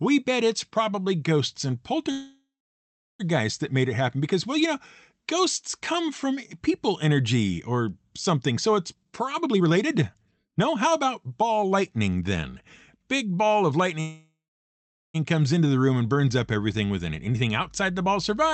We bet it's probably ghosts and poltergeists that made it happen because, well, you know, ghosts come from people energy or something, so it's probably related. No, how about ball lightning then? Big ball of lightning comes into the room and burns up everything within it. Anything outside the ball survives, just like those stray limbs.